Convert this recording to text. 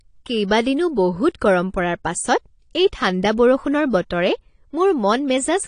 কেইবাদিনো বহুত গৰম পৰাৰ পাছত এই ঠাণ্ডা বৰষুণৰ বতৰে মোৰ মন মেজাজ